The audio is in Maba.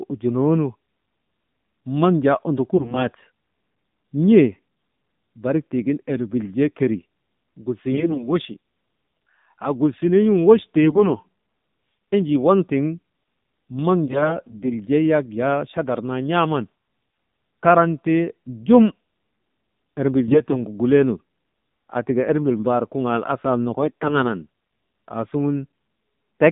ujunoonu naŋ jaa ondokur maate n̰ee barik tiigin ermbiljee keri gulsin̰iinun wochi haa gulsin̰iinun woch tiigunu enjii waŋ tiŋ maŋ jaa diljee yak jaa chadar naa n̰aaman karan ti jum ermriljee tiŋgu guleenun aatika ermbil mbaar, kuŋaal, asaal nokoy taŋanan, aasuŋun tek